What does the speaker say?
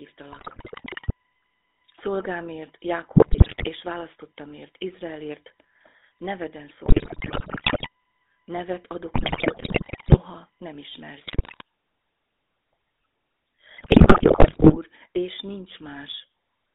hívtalak. Szolgámért, Jákobért és választottamért, Izraelért, neveden szólítottalak. Nevet adok neked, noha nem ismersz. Én vagyok az Úr, és nincs más.